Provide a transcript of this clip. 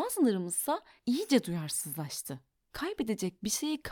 Bazılarımızsa iyice duyarsızlaştı. Kaybedecek bir şeyi